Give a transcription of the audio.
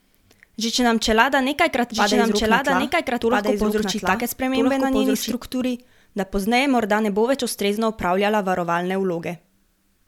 Že če nam čelada nekajkrat pade iz rok na tla, to lahko povzroči take spremembe na njeni strukturi, da pozneje morda ne bo več ustrezno opravljala varovalne vloge.